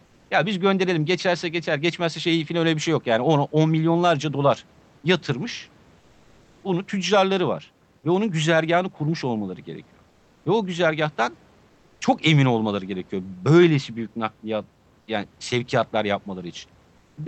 ya biz gönderelim geçerse geçer geçmezse şey filan öyle bir şey yok. Yani ona 10 milyonlarca dolar yatırmış. Onu tüccarları var ve onun güzergahını kurmuş olmaları gerekiyor. Ve o güzergahtan çok emin olmaları gerekiyor. Böylesi büyük nakliyat yani sevkiyatlar yapmaları için.